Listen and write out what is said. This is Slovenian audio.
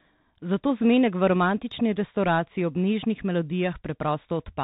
Zato zmenek v romantični restavraciji ob nežnih melodijah preprosto